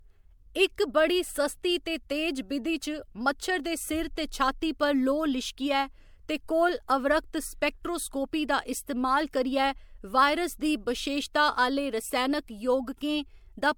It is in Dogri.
इक बड़ी सस्ती ते तेज बिधि च मच्छर दे सिर ते छाती पर लोऽ लिश्कियै ते कोल अवरक्त स्पेक्ट्रोस्कोपी दा इस्तेमाल करियै वायरस दी बशेशता आह्‌‌‌ले रसैनक यौगकें दा